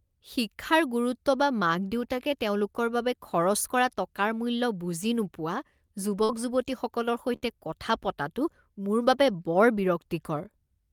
শিক্ষাৰ গুৰুত্ব বা মাক দেউতাকে তেওঁলোকৰ বাবে খৰচ কৰা টকাৰ মূল্য বুজি নোপোৱা যুৱক যুৱতীসকলৰ সৈতে কথা পতাটো মোৰ বাবে বৰ বিৰক্তিকৰ।